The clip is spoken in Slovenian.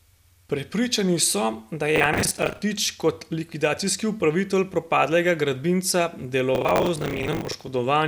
Prepričani so, da je Janez Artič kot likvidacijski upravitelj propadlega gradbinca deloval z namenom oškodovanja